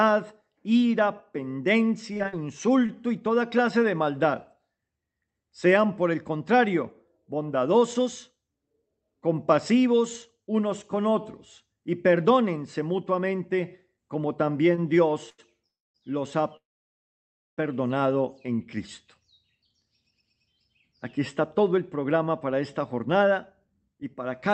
ira, pendencia, insulto y toda clase de maldad. Sean, por el contrario, bondadosos, compasivos unos con otros y perdónense mutuamente como también Dios los ha perdonado en Cristo. Aquí está todo el programa para esta jornada y para